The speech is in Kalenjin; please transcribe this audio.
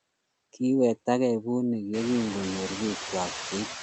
kibeektagei bunyik ya kinyoryo biikwak cheitei